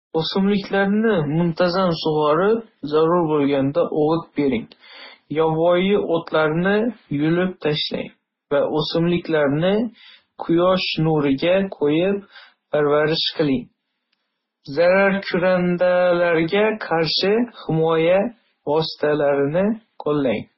O'simliklarni muntazam sug'orib, zarur bo'lganda o'g'it bering. Yovvoyi o'tlarni yulib tashlang va o'simliklarni quyosh nuriga qo'yib, parvarish qiling. Zararkunandalarga qarshi himoya vositalarini qo'llang.